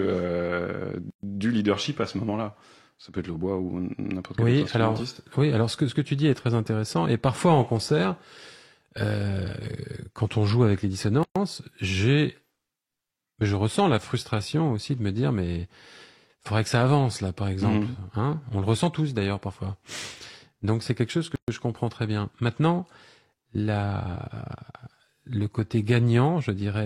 du leadership à ce moment-là. Ça peut être le hautbois ou n'importe quel oui, Alors, oui, alors ce que tu dis est très intéressant. Et parfois en concert, euh, quand on joue avec les dissonances, j'ai, je ressens la frustration aussi de me dire, mais il faudrait que ça avance, là, par exemple. Mhm. Hein. on le ressent tous, d'ailleurs, parfois. Donc, c'est quelque chose que je comprends très bien. Maintenant, le côté gagnant, je dirais,